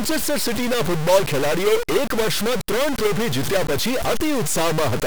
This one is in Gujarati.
માન્ચેસ્ટર સિટીના ફૂટબોલ ખેલાડીઓ એક વર્ષમાં ત્રણ ટ્રોફી જીત્યા પછી અતિ ઉત્સાહમાં હતા.